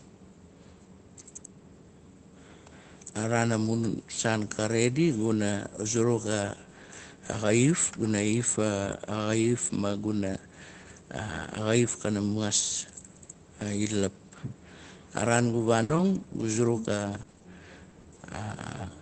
Araan amun saan ka redi, guna zuruk a xaif, guna if a xaif maguna, a xaif kana maas i lap. Araan gu vanong, gu zuruk a